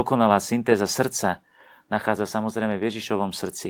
dokonalá syntéza srdca nachádza samozrejme v Ježišovom srdci,